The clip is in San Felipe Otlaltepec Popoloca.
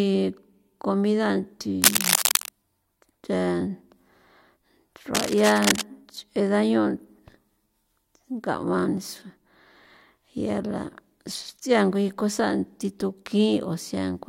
comida nthi ntha xrua'ia nch'e dañon' nga'uan nisu yala ts'ia ngui kosan' thi tukin o sea